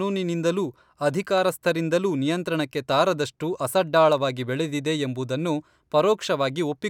ಕಾನೂನಿನಿಂದಲೂ ಅಧಿಕಾರಸ್ಥರಿಂದಲೂ ನಿಯಂತ್ರಣಕ್ಕೆ ತಾರದಷ್ಟು ಅಸಡ್ಡಾಳವಾಗಿ ಬೆಳೆದಿದೆ ಎಂಬುದನ್ನು ಪರೋಕ್ಷವಾಗಿ